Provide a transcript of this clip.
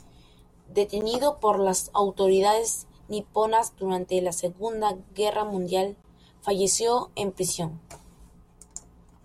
Detenido por las autoridades niponas durante la Segunda Guerra Mundial, falleció en prisión.